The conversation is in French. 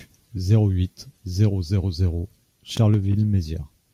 zéro huit, zéro zéro zéro Charleville-Mézières